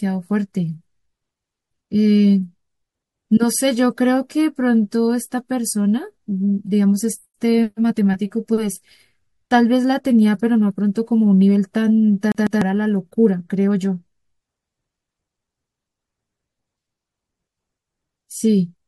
fuerte. Eh, no sé, yo creo que de pronto esta persona, mm, digamos este matemático, pues tal vez la tenía, pero no pronto como un nivel tan, tan a la locura, creo yo. Sí,